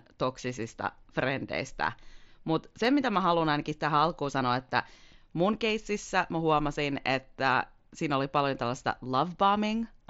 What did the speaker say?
toksisista frendeistä. Mutta se, mitä mä haluan ainakin tähän alkuun sanoa, että mun keississä mä huomasin, että siinä oli paljon tällaista love bombing